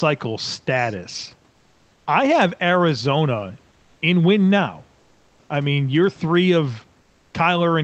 cycle status, I have Arizona in win now. I mean, you're three of Kyler